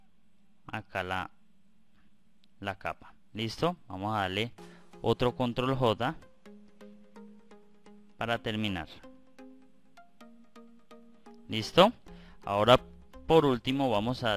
acá la, la capa. ¿Listo? Vamos a darle otro control J para terminar. ¿Listo? Ahora por último vamos a